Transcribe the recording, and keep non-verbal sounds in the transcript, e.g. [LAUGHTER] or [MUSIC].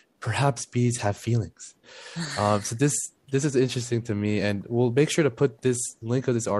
perhaps bees have feelings. [LAUGHS] Um, so this this is interesting to me, and we'll make sure to put this link of this